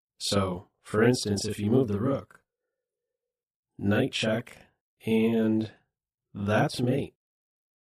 So, for instance, if you move the rook, knight check, and that's mate.